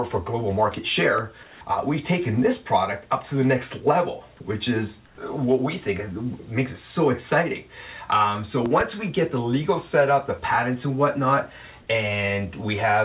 for global market share, uh, we've taken this product up to the next level, which is what we think uh, makes it so exciting. Um, so once we get the legal set up, the patents and whatnot, and we have